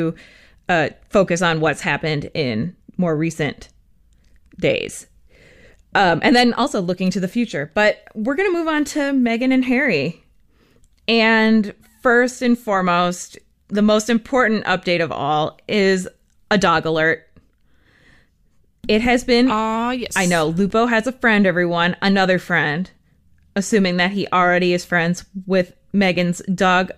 uh, focus on what's happened in more recent days. Um, and then also looking to the future. But we're going to move on to Meghan and Harry. And first and foremost, the most important update of all is a dog alert. It has been. Ah, yes. I know. Lupo has a friend, everyone. Another friend. Assuming that he already is friends with Meghan's dog